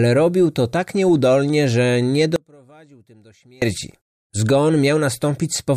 ale robił to tak nieudolnie, że nie śmierci. Zgon miał nastąpić z